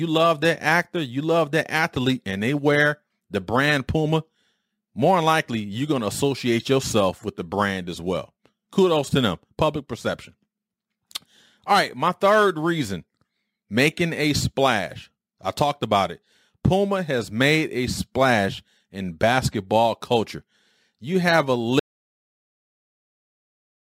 love that actor, you love that athlete, and they wear the brand Puma, more than likely you're going to associate yourself with the brand as well. Kudos to them. Public perception. All right, my third reason, making a splash. I talked about it. Puma has made a splash in basketball culture. You have a list